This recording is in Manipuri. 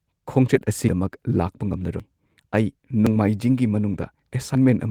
ꯈꯣꯡꯆꯠ ꯑꯁꯤꯒꯤꯗꯃꯛ ꯂꯥꯛꯄ ꯉꯝꯂꯔꯣꯏ꯫ ꯑꯩ ꯅꯣꯡꯃꯥꯏꯖꯤꯡꯒꯤ ꯃꯅꯨꯡꯗ ꯑꯦꯁꯥꯏꯟꯃꯦꯟꯠ